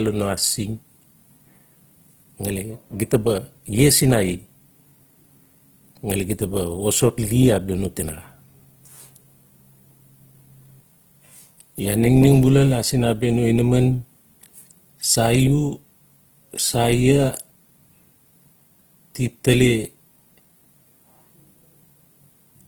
lan no asising ngali gita ba ie sinae. Ngali gita ba xosar li abia no tinaxa. Iaa ningning bula la siin abia no inaman sa iu, sa ia, ti tale